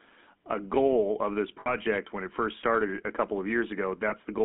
a goal of this project when it first started a couple of years ago. That's the goal